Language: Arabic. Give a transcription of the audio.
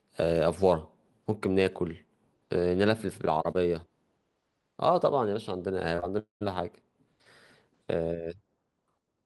آه، افورة ممكن ناكل آه، نلفلف بالعربية اه طبعا يا باشا عندنا قهوة عندنا كل حاجة آه،